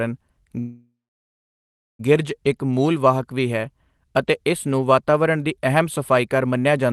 ਗਿਰਝ ਇਕ ਮੂਲ ਵਾਹਕ ਵੀ ਹੈ ਅਤੇ ਇਸ ਨੂੰ ਵਾਤਾਵਰਣ ਦੀ ਅਹਿਮ ਸਫ਼ਾਈਕਾਰ ਮੰਨਿਆ